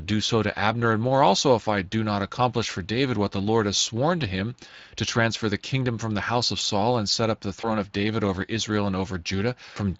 do so to Abner and more also if I do not accomplish for David what the Lord has sworn to him, to transfer the kingdom from the house of Saul and set up the throne of David over Israel and over Judah, from